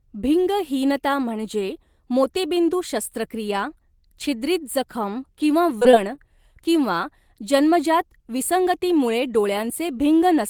भिंगहीनता म्हणजे मोतीबिंदू शस्त्रक्रिया, छिद्रित जखम किंवा व्रण, किंवा जन्मजात विसंगतीमुळे डोळ्यांचे भिंग